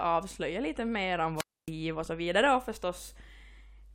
avslöja lite mer om liv och så vidare och förstås